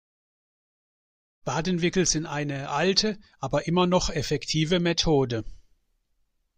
Wadenwickel sind eine alte aber immer noch effektive Methode.